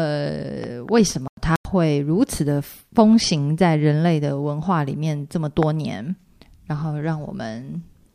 呃，为什么会如此的风行在人类的文化里面这么多年？然后让我们